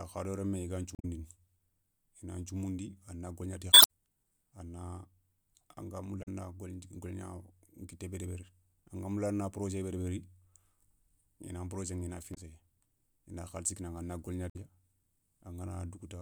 hadama reme i gan thioumoundini, i na nthioumoundi a na golgna ti a na anga moula a na golgna nkité bé débéri, anga moula a na projet bé deberi i nan projeηa i na financé. inda khalssi kinaηa a na golgna téye, angana dougouta,